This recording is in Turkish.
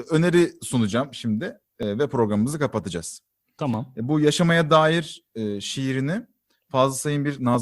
öneri sunacağım şimdi e, ve programımızı kapatacağız. Tamam. E, bu yaşamaya dair e, şiirini Fazıl Say'ın bir Nazım